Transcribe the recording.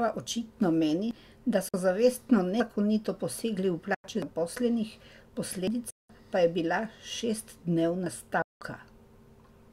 očitno meni, da so zavestno nezakonito posegli v plače zaposlenih, posledica pa je bila šestdnevna stavka.